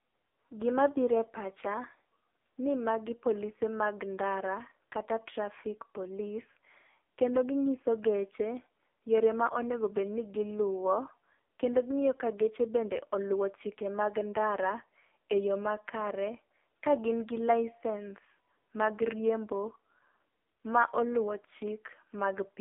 Gima bire pacha ni magi polise mag ndara kata traffic police kendo ginyiso geche yore ma onego bed ni giluwo kendo ging'iyo ka geche bende oluwo chike mag ndara e yoo makare, ka gin gi licence mag riembo ma oluwo chik mag